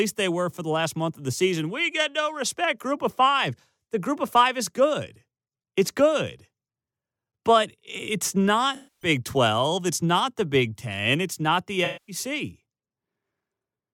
least they were for the last month of the season. We get no respect, group of five. The group of five is good. It's good. But it's not Big 12. It's not the Big 10. It's not the SEC.